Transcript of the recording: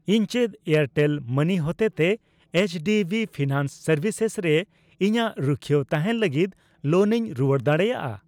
ᱤᱧ ᱪᱮᱫ Airtel money ᱦᱚᱛᱮᱛᱮ ᱮᱭᱤᱪᱰᱤᱵᱤ ᱯᱷᱤᱱᱟᱱᱥ ᱥᱮᱨᱵᱷᱤᱥᱮᱥ ᱨᱮ ᱤᱧᱟᱜ ᱨᱩᱠᱷᱣᱟᱹ ᱛᱟᱦᱮᱸᱱ ᱞᱟᱹᱜᱤᱛ ᱞᱳᱱ ᱤᱧ ᱨᱩᱣᱟᱹᱲ ᱫᱟᱲᱮᱭᱟᱜᱼᱟ ?